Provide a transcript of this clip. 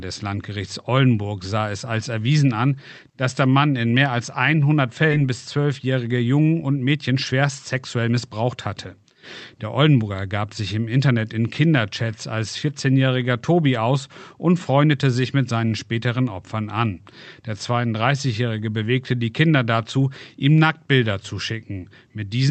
des Landgerichts Oldenburg sah es als erwiesen an, dass der Mann in mehr als 100 Fällen 10- bis 12-jährige Jungen und Mädchen schwerst sexuell missbraucht hatte. Der Oldenburger gab sich im Internet in Kinderchats als 14-jähriger Tobi aus und freundete sich mit seinen späteren Opfern an. Der 32-jährige bewegte die Kinder dazu, ihm Nacktbilder zu schicken. Mit diesen